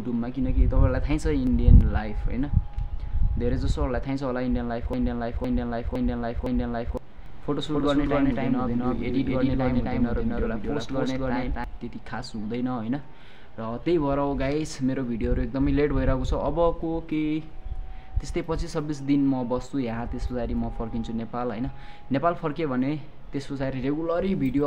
युट्युबमा किनकि तपाईँहरूलाई थाहै छ इन्डियन लाइफ होइन धेरै जसोहरूलाई थाहै छ होला इन्डियन लाइफ फोटो फोटोसुट गर्ने टाइम हुँदैन भिडियो एडिट गर्ने टाइम हुँदैन र भिडियोलाई पोस्ट गर्ने टाइम त्यति खास हुँदैन होइन र त्यही भएर गाइस मेरो भिडियोहरू एकदमै लेट भइरहेको छ अबको केही त्यस्तै पछि छब्बिस दिन म बस्छु यहाँ त्यस पछाडि म फर्किन्छु नेपाल होइन नेपाल फर्केँ भने त्यस पछाडि रेगुलरै भिडियो